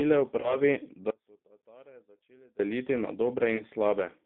pravi, da deliti na dobre in slabe.